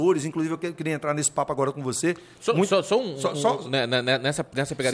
atores, inclusive eu queria entrar nesse papo agora com você. Só, Muito... só, só um. Só, um, né, né, né, nessa, nessa pegada